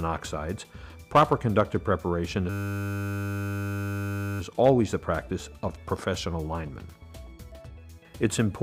and oxides, proper conductor preparation is always the practice of professional linemen. It's important